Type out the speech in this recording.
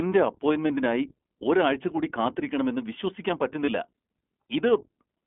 എന്റെ അപ്പോയിൻമെന്റിനായി ഒരാഴ്ച കൂടി കാത്തിരിക്കണമെന്ന് വിശ്വസിക്കാൻ പറ്റുന്നില്ല. ഇത്